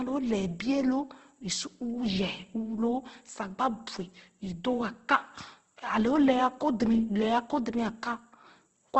loo lɛh bieh i su uū yɛh uū loo sa gba bui i doo aka ale o le̱ a kor deme lɛ akor dɛmɛ aka kwa